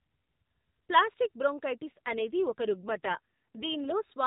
plastic bronchitis అనేది ఒక రుగ్మత, దీనిలో శ్వాస